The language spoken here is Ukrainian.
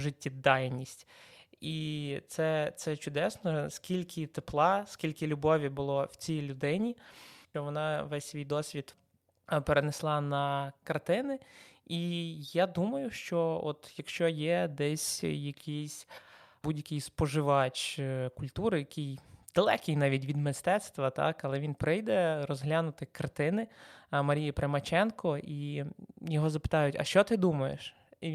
життєдайність. І це це чудесно, скільки тепла, скільки любові було в цій людині що вона весь свій досвід е, перенесла на картини. І я думаю, що от якщо є десь якийсь будь-який споживач е, культури, який. Далекий навіть від мистецтва, так, але він прийде розглянути картини е, Марії Примаченко, і його запитають, а що ти думаєш? І